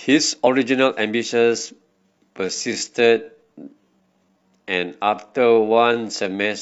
his original ambitions persisted and after one semester